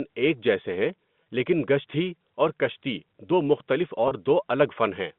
ایک جیسے ہیں لیکن گُشتھی اور کشتی دو مختلف اور دو الگ فن ہیں۔